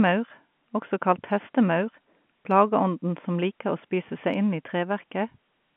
, også kalt hestemaur , plageånden som liker å spise seg inn i treverket?